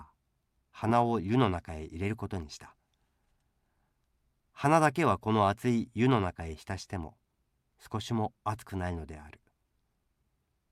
鼻を湯の中へ入れることにした鼻だけはこの熱い湯の中へ浸しても少しも熱くないのである